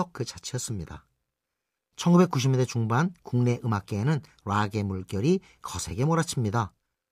그 자체였습니다. 1990년대 중반 국내 음악계에는 락의 물결이 거세게 몰아칩니다.